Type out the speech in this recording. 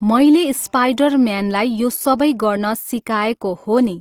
मैले स्पाइडर म्यानलाई यो सबै गर्न सिकाएको हो नि।